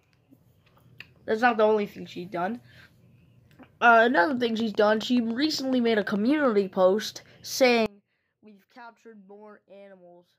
that's not the only thing she's done uh, another thing she's done, she recently made a community post saying,